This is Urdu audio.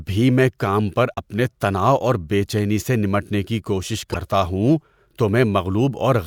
بھی میں کام پر اپنے تناؤ اور بے چینی سے نمٹنے کی کوشش کرتا ہوں تو میں مغلوب اور